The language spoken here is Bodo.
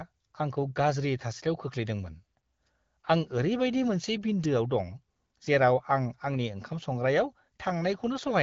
आंखौ गाज्रि थासारियाव खोख्लैदोंमोन। आं ओरैबायदि मोनसे बिन्दोआव दं, जेराव आं आंनि ओंखाम संग्रायाव थानायखौनो सहायनो